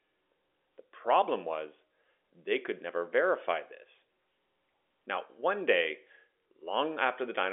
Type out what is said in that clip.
The problem was they could never verify this. Now, one day, long after the